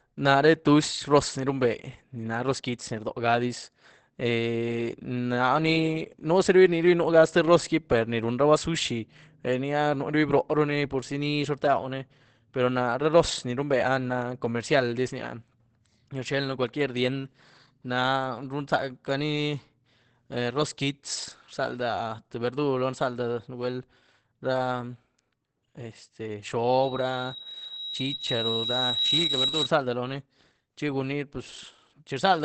Naré tuzy rroz ni runbe, ní náh rroz quiítzy ni rdogadíz nuzarubí rnirabí nú tzïé rroz per ni runraba sushi, per nyía núruní broruní purzi nizhru rdauën per na ra rroz ni runbe'à na comercialdiznía, ni rchielën cualquier dien'd. Náh runzacaní rroz quiítzy, rzalda tïé berdur loon, rzalda nugwuel ra este xoób, ra chicarroo, ra xiga berdur rzaldaloon chi gun ni puz, chi rzaldani